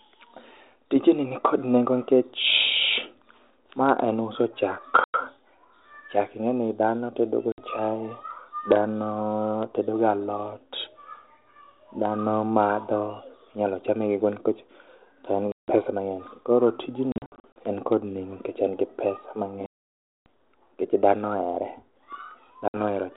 Tijni nikod nengo nikech ma en uso chak. Chak ing'e ni dhano tedogo chae, dhano tedo go alot, dhano madho, inyalo chame gi kuon to en pesa mang'eny. Koro tijni en kod nengo nikech en gi pesa mang'eny, nikech dhano ohere, dhano ohero